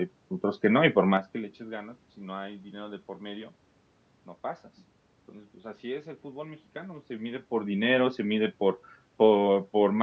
otros que no, y por más que le eches ganas, pues, si no hay dinero de por medio, no pasas. Entonces, pues así es el fútbol mexicano, se mide por dinero, se mide por, por, por